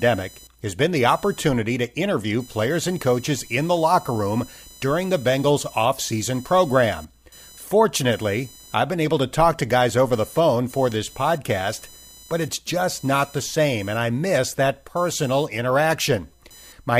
pandemic has been the opportunity to interview players and coaches in the locker room during the Bengals off-season program. Fortunately, I've been able to talk to guys over the phone for this podcast, but it's just not the same, and I miss that personal interaction. My